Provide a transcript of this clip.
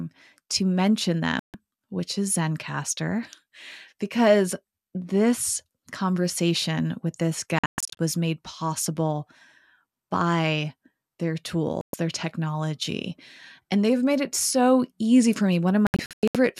to mention them which is Zencastr, because this conversation with this guest was made possible by their tools, their technology. And they've made it so easy for me. One of my favorite